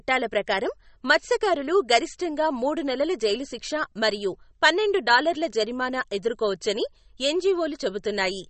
చట్టాల ప్రకారం, మత్స్యకారులు గరిష్టంగా మూడు నెలల జైలు శిక్ష మరియు పన్నెండు డాలర్లు జరిమానా ఎదుర్కోవచ్చని ఎన్జీఓలు చెబుతున్నాయి.